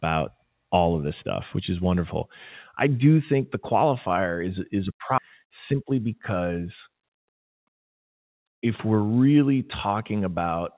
about all of this stuff, which is wonderful. I do think the qualifier is is a problem simply because if we're really talking about